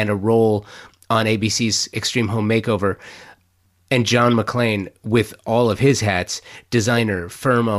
and a role on ABC's Extreme Home Makeover, and John McClain with all of his hats designer, firm